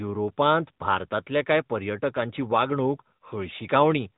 युरोपांत भारतांतल्या कांय पर्यटकांची वागणूक हळशिकावणी